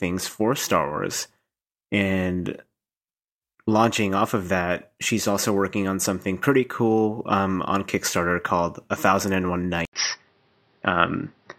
things for Star Wars. And launching off of that, she's also working on something pretty cool um, on Kickstarter called A Thousand and One Knights. Um,